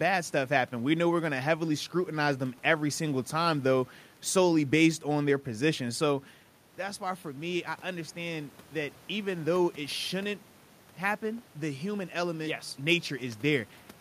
bad stuff happen. We know we're going to heavily scrutinize them every single time, though, solely based on their position. So that's why, for me, I understand that even though it shouldn't happen, the human element, yes. nature is there.